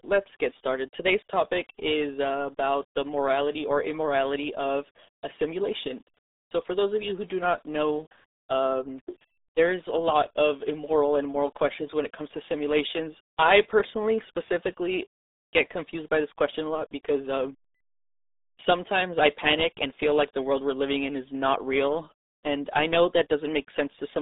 let's get started. Today's topic is uh, about the morality or immorality of a simulation. So, for those of you who do not know, um, there's a lot of immoral and moral questions when it comes to simulations. I personally specifically get confused by this question a lot because um, sometimes I panic and feel like the world we're living in is not real. And I know that doesn't make sense to some